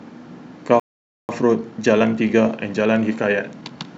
Cuff Road Jalan Tiga and Jalan Hikayat